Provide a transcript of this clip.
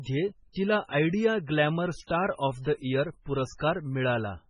मध्ये तिला Idea glamour star of the year पुरस्कार मिळाला.